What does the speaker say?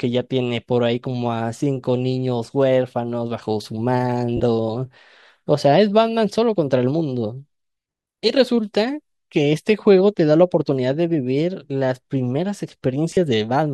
que ya tiene por ahí como a cinco niños huérfanos bajo su mando. O sea, es Batman solo contra el mundo. Y resulta que este juego te da la oportunidad de vivir las primeras experiencias de Batman.